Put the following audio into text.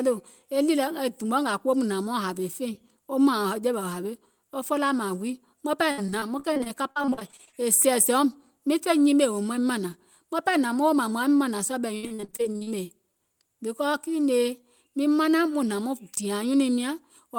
e dùùm mɔ̀ɛ kuwo maŋ hnȧŋ mauŋ hȧwè feìŋ wo mȧȧŋ jɛ̀wɛ̀i wo hawe, wo felaa mȧȧŋ wii maŋ pɛɛ hnȧŋ maŋ kɛ̀ɛ̀nɛ̀ŋ kapȧ mɔ̀ɛ̀ è sɛ̀ɛ̀sɛ̀ɛum miŋ fè nyimèè wèè maiŋ mȧnȧŋ, maŋ ɓɛɛ hnȧŋ mȧȧŋ mùŋ yaȧim mȧnȧŋ sùȧ ɓɛ̀ nyunùim nyȧŋ miŋ fè nyimèè, because kiìŋ nèè, miŋ manȧŋ muŋ hnȧŋ muŋ dìɛ̀ŋ nyunùim nyȧŋ,